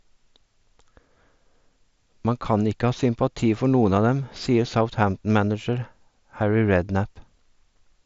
Man kan ikke ha sympati for noen av dem, sier Southampton-manager Harry Redknapp.